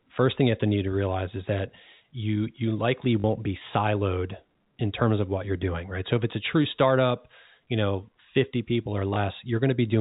first thing you have to need to realize is that you you likely won't be siloed in terms of what you're doing, right? So if it's a true startup, you know, 50 people or less, you're going to be